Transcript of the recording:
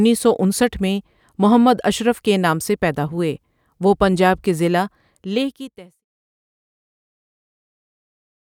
انیس سو انسٹھ میں محمد اشرف کے نام سے پیدا ہوئے، وہ پنجاب کے ضلع لیہ کی تحصیل کروڑ لعل عیسن سے تعلق رکھتے